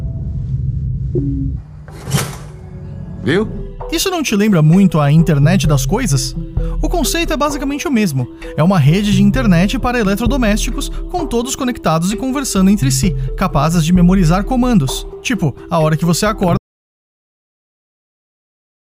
Viu? Isso não te lembra muito a internet das coisas? conceito é basicamente o mesmo. É uma rede de internet para eletrodomésticos, com todos conectados e conversando entre si, capazes de memorizar comandos. Tipo, a hora que você acorda,